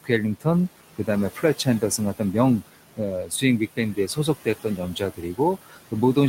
엘링턴 그다음에 플래처 앤더슨 같은 명 어, 스윙 빅밴드에 소속됐던 연주자들이고 또 모던